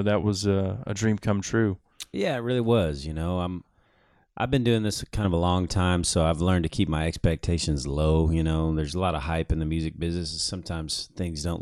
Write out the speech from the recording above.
that was a, a dream come true. Yeah, it really was. You know, I'm I've been doing this kind of a long time, so I've learned to keep my expectations low. You know, there's a lot of hype in the music business. Sometimes things don't